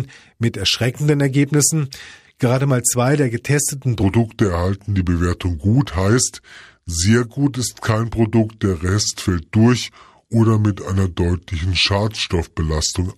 mit erschreckenden Ergebnissen. Gerade mal zwei der getesteten Produkte erhalten die Bewertung gut, heißt, sehr gut ist kein Produkt, der Rest fällt durch oder mit einer deutlichen Schadstoffbelastung